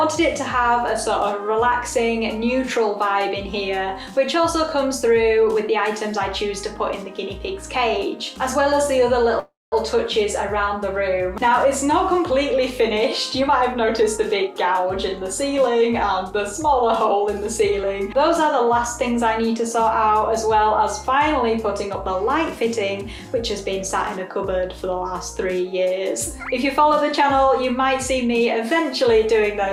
wanted it to have a sort of relaxing, neutral vibe in here, which also comes through with the items I choose to put in the guinea pig's cage, as well as the other little touches around the room. Now it's not completely finished, you might have noticed the big gouge in the ceiling and the smaller hole in the ceiling. Those are the last things I need to sort out as well as finally putting up the light fitting which has been sat in a cupboard for the last three years. If you follow the channel you might see me eventually doing those